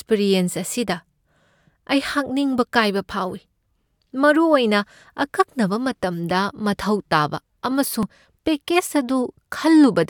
experience ꯑꯁꯤꯗ ꯑꯩꯍꯥꯛ ꯅꯤꯡꯕ ꯀꯥꯏꯕ ꯐꯥꯎꯏ, ꯃꯔꯨ ꯑꯣꯏꯅ ꯑꯀꯛꯅꯕ ꯃꯇꯝꯗ ꯃꯊꯧ ꯇꯥꯕ ꯑꯃꯁꯨꯡ ꯄꯦꯀꯦꯖ ꯑꯗꯨ ꯈꯜꯂꯨꯕꯗꯒꯤ